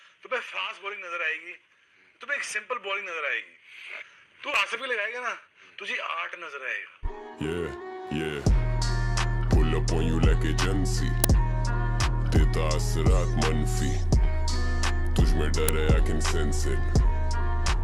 तो भाई fast bowling नजर आएगी तो भाई एक सिंपल बॉलिंग नजर आएगी तू आसिफ भी लगाएगा ना तुझे आर्ट नजर आएगा ये yeah. Pull up on you like agency. देता असरात मनफी तुझ में डर है आई कैन सेंस इट